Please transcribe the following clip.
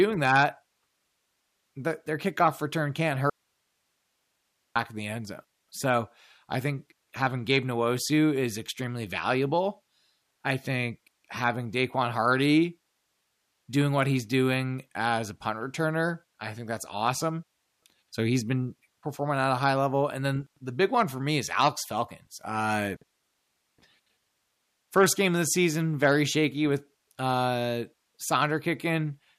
doing that, the, their kickoff return can't hurt back of the end zone. So I think having Gabe Nwosu is extremely valuable. I think having Daequan Hardy doing what he's doing as a punt returner, I think that's awesome. So he's been performing at a high level. And then the big one for me is Alex Felkins. Uh, first game of the season, very shaky with uh, Sander kicking.